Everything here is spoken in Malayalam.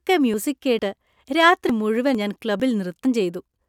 മ്യൂസിക് കേട്ട് രാത്രി മുഴുവൻ ഞാൻ ക്ലബ്ബിൽ നൃത്തം ചെയ്തു.